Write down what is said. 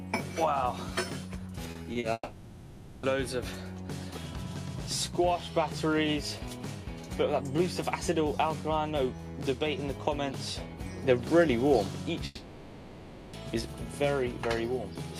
Wow. Yeah, Loads of squash batteries, but that blue stuff, acidyl alkaline, no debate in the comments. They're really warm. Each is very, very warm. It's